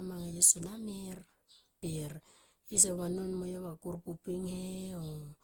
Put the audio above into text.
anga yo sona mer per i son vanon mo yo va kur pupinghe o